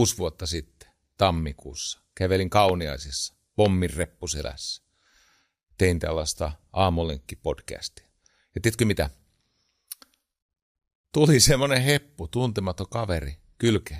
kuusi vuotta sitten, tammikuussa, kävelin kauniaisissa, pommin reppuselässä. Tein tällaista aamulenkki-podcastia. Ja tiedätkö mitä? Tuli semmoinen heppu, tuntematon kaveri, kylkeen.